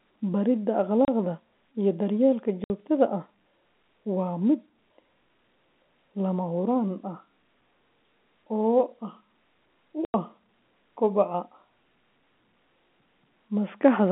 baridda akhlaaqda, iyo daryeelka joogtada ah waa mid lama huraan u ah koboca maskaxda